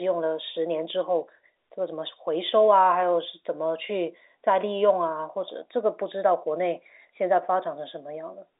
用了十年之后，这个怎么回收啊，还有是怎么去再利用啊，或者这个不知道国内现在发展成什么样了。